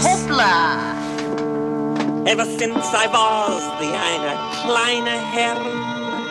Hopla! Ever since I was the a kleiner Herren,